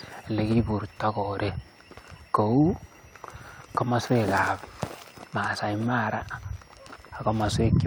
olekiburta korik kou komosuekap Masai Mara ih ak kakmasuek